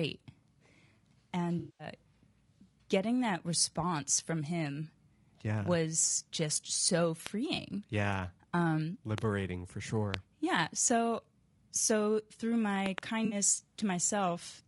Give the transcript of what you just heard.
great. And getting that response from him yeah. was just so freeing. Yeah. Um, Liberating for sure. Yeah. So, so through my kindness to myself